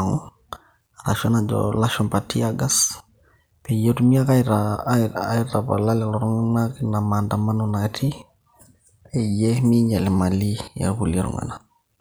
anang'u arashu enajo ilashumpa teargas peyie etumi ake aitapala lelo tung'anak ina maandamano natii peyie minyial imali ekulie tung'anak.